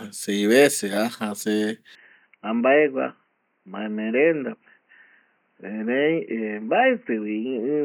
seis veces aja se ambaegua maemerenda pe erei ˂hesitation˃ mbaeti vi